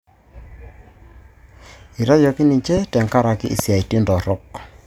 Eitayioki ninche tenkaraki isiatin torok.